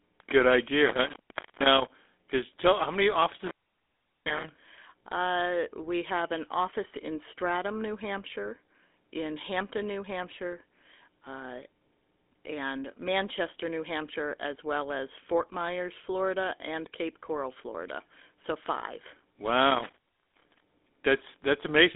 Good idea. because tell how many offices Uh, we have an office in Stratham, New Hampshire, in Hampton, New Hampshire, uh, and Manchester, New Hampshire, as well as Fort Myers, Florida, and Cape Coral, Florida. So five. Wow, that's that's amazing.